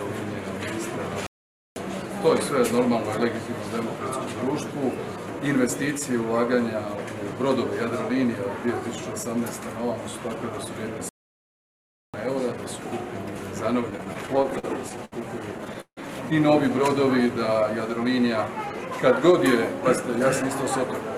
ministra, na to je sve normalno i legitimno demokratskom društvu. Investicije ulaganja u brodove Jadrolinije od 2018. na su takve da su vrijedne eura, da su kupili zanovljena flota, da se kupili i novi brodovi, da Jadrolinija kad god je, ja sam isto s otakom,